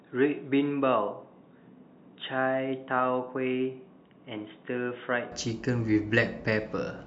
Red Bean Bao Chai Tow Kway and Stir Fried Chicken with Black Pepper